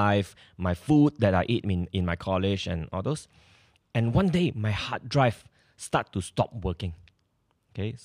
life, my food that I eat in, in my college and all those. And one day my hard drive start to stop working. Okay, so